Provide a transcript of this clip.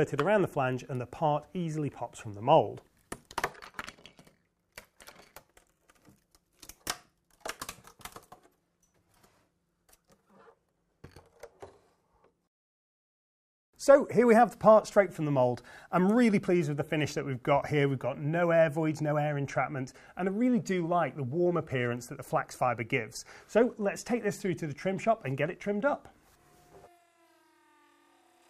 around the flange and the part easily pops from the mould. So here we have the part straight from the mould. I'm really pleased with the finish that we've got here. We've got no air voids, no air entrapment, and I really do like the warm appearance that the flax fibre gives. So let's take this through to the trim shop and get it trimmed up.